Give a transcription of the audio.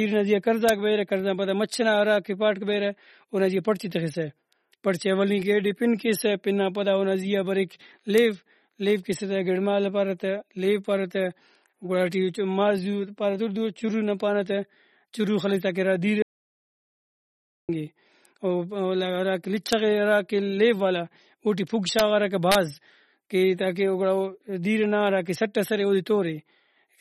تیر ئنا زیہا کرزاک بریرہ کرزان پدا مچھ ئنا ہراکہ پاٹک بریرہ اونا زیہا پڑچے تخسہ پڑچ ئے اول نی کہ ایڑے پن کیسہ پن آن پدا اونا زیہا بریک لیو لیو کیسہ تہ گڑمالہ پارہ تہ لیو پارہ تہ گڑا اوٹی مازو اُردو ٹی پارہ تہ چُرو نن پانہ تہ چُرو خلیسہ کیرہ دیر پیشتنگے تو ولدا ہراکہ لچغے ہراکہ لیو والا اوٹی پُھگ شاغارکہ بھاز کہ تاکہ او گڑا او دِیر ئنا ہراکہ سٹ ئس ارے اودے تورے